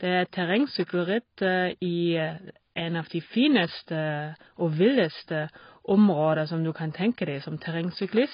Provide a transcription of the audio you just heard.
Det er et terrengsykkelritt i en av de fineste og villeste områder som du kan tenke deg som terrengsyklist.